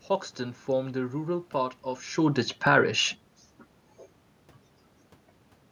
Hoxton formed a rural part of Shoreditch parish.